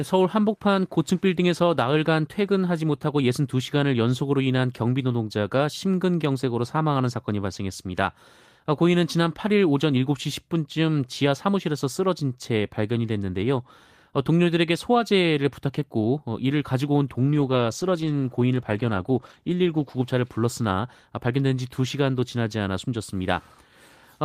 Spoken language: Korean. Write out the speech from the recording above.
서울 한복판 고층 빌딩에서 나흘간 퇴근하지 못하고 62시간을 연속으로 인한 경비 노동자가 심근경색으로 사망하는 사건이 발생했습니다. 아, 고인은 지난 8일 오전 7시 10분쯤 지하 사무실에서 쓰러진 채 발견이 됐는데요. 어, 동료들에게 소화제를 부탁했고 어, 이를 가지고 온 동료가 쓰러진 고인을 발견하고 119 구급차를 불렀으나 아, 발견된 지 2시간도 지나지 않아 숨졌습니다. 어,